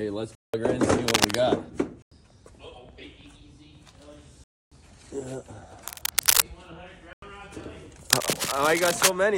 let's plug her in and see what we got. Oh, easy. Yeah. Hey, you want 100 ground oh, I got so many